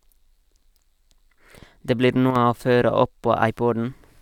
Det blir noe å føre opp på Ipod'en ...